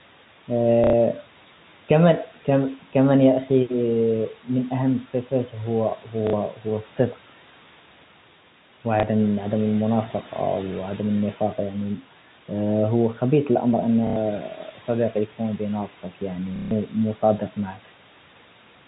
آه، كمان كم كمان يا أخي من أهم الصفات هو هو هو الصدق وعدم عدم المنافقة وعدم النفاق يعني آه، هو خبيث الأمر أن صديق يكون بينافقك يعني مو مو صادق معك